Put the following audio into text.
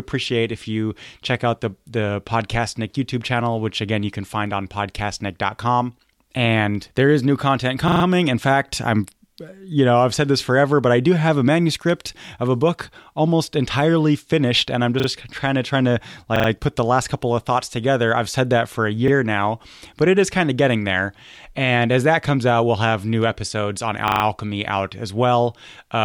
appreciate if you check out the, the podcastnik youtube channel which again you can find on podcastnik.com and there is new content coming in fact i'm you know, I've said this forever, but I do have a manuscript of a book almost entirely finished, and I'm just trying to trying to like put the last couple of thoughts together. I've said that for a year now, but it is kind of getting there. And as that comes out, we'll have new episodes on alchemy out as well.